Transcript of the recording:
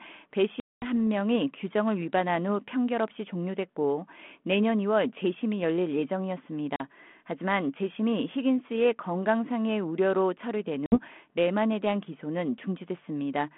배심원 한 명이 규정을 위반한 후 편결 없이 종료됐고 내년 2월 재심이 열릴 예정이었습니다. 하지만 재심이 히긴스의 건강상의 우려로 처리된 레만에 대한 기소는 중지됐습니다.